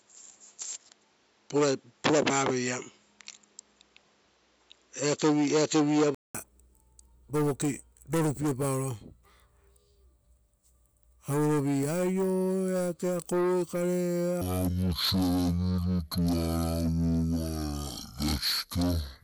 purapaveira eakevi eakeviavu raa vovoki roropiepaoro. Auerovi aioo eake akorokare avusaravi rutu varao vova rasito.